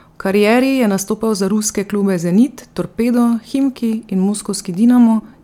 V karieri je nastopal za ruske klube Zenit, Torpedo, Himki in moskovski Dinamo,